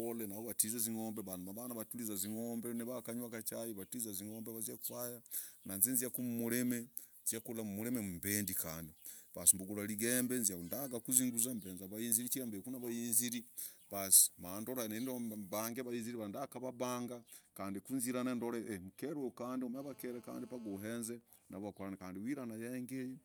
uvavole mavatize izingombe. basi mavana vatiza izingombe. Vakanywa akachai vatiza izingombe vazia kwaya. nainze nzia kumureme nzia korora mureme mimbendi kande. basi mbugura irigembe ndagaku izunguza. mbenze avayinziri chigira mb navayinziri. Chigira mb navayinziri basi mandola mbamge avayinziri vara. ndakavabanga kande kunzirana ndore umukeruyu kande. Umanye avakere kande paka ohenze navo kande. wirana yengoyo